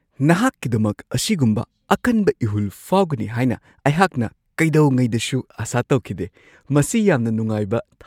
ꯑꯩꯍꯥꯛꯅ ꯑꯁꯤꯒꯨꯝꯕ ꯑꯀꯟꯕ ꯏꯍꯨꯜ ꯐꯥꯎꯒꯅꯤ ꯍꯥꯏꯅ ꯑꯩꯅ ꯀꯩꯗꯧꯉꯩꯗꯁꯨ ꯑꯥꯁꯥ ꯇꯧꯈꯤꯗꯦ꯫ ꯃꯁꯤ ꯌꯥꯝꯅ ꯅꯨꯡꯉꯥꯏꯕ